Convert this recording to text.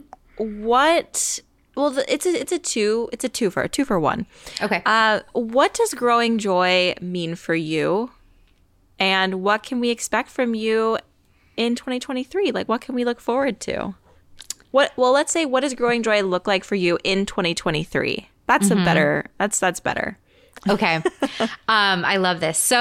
what well it's a, it's a two it's a two for a two for one okay uh, what does growing joy mean for you and what can we expect from you in 2023 like what can we look forward to what well, let's say what does growing joy look like for you in 2023? That's mm-hmm. a better. That's that's better. Okay. um I love this.